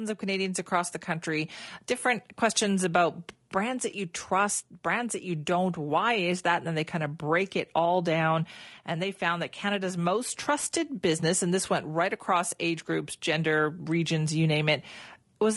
of Canadians across the country different questions about brands that you trust, brands that you don't. Why is that? And then they kind of break it all down. And they found that Canada's most trusted business, and this went right across age groups, gender, regions, you name it, was